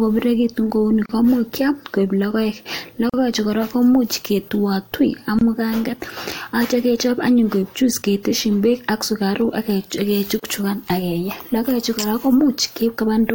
pirirekitu kouni komuch kiam koip logoek, logoechu kora komuch ketuotui ak mungaket atyo kechop anyuun koek chuis keteshin beek ak sukaruk akechukchukan ak kiye, logoechu kora komuch keip koba